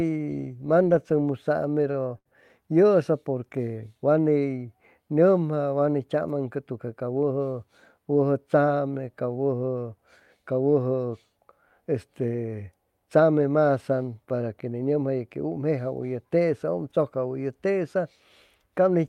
waney mandatsucmusaam meru yusa porque waney numja waney tsamagn'catucpa ca wuju wuju tsame ca wuju ca wuju este tsame masang para que numjawuyu tesa jejawuyu tesa um tsucawuyu tesa cab ney